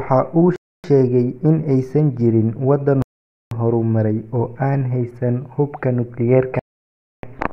Waxa uu sheegay in aysan jirin wadan horumaray oo aan heysan hubka Nukliyeerka.